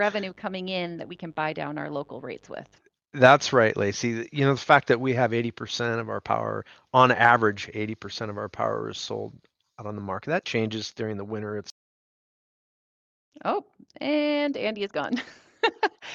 revenue coming in that we can buy down our local rates with. That's right, Lacy. You know, the fact that we have 80% of our power, on average, 80% of our power is sold out on the market. That changes during the winter. It's Oh, and Andy is gone.